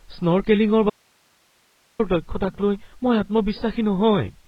স্নৰ্কেলিঙৰ দক্ষতাকলৈ মই আত্মবিশ্বাসী নহয়।